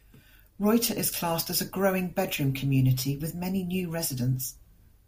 Reute is classed as a growing bedroom community with many new residents.